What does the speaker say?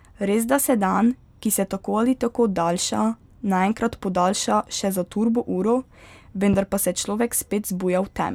Resda se dan, ki se tako ali tako daljša, naenkrat podaljša še za turbo uro, vendar pa se človek spet zbuja v